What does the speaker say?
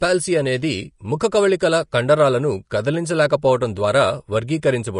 Palsy అనేది ముఖ కవళికల కండరాలను కదిలించలేకపోవడం ద్వారా వర్గీకరించబడుతుంది.